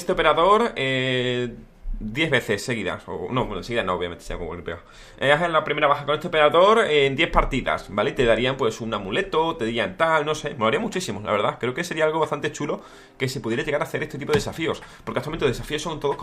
este operador, eh, 10 veces seguidas, o no, bueno, seguidas no, obviamente sea como el peor Eh, la primera baja con este operador en 10 partidas, ¿vale? Te darían pues un amuleto, te dirían tal, no sé, me haría muchísimo, la verdad. Creo que sería algo bastante chulo que se pudiera llegar a hacer este tipo de desafíos, porque actualmente los desafíos son todos